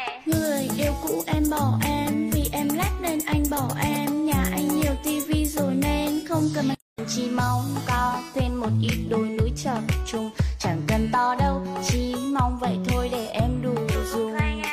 người yêu cũ em bỏ em vì em lát nên anh bỏ em nhà anh nhiều tivi rồi nên không cần chỉ mong có thêm một ít đôi núi chập trùng chẳng cần to đâu chỉ mong vậy thôi để em đủ dùng